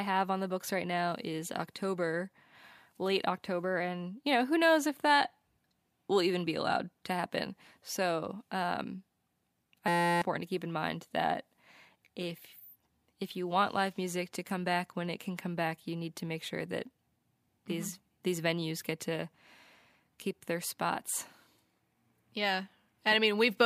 have on the books right now is October, late October, and you know who knows if that will even be allowed to happen. So um, I important to keep in mind that if if you want live music to come back when it can come back, you need to make sure that mm-hmm. these mm-hmm. these venues get to keep their spots. Yeah, and I mean we've